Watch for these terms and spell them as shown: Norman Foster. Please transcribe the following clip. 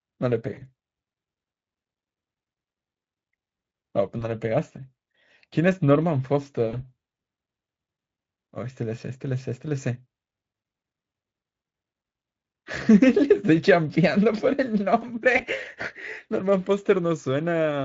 No le pegué. Oh, pues le pegaste. ¿Quién es Norman Foster? Oh, este le sé, este le sé, este le sé. Le estoy champeando por el nombre. Norman Foster no suena.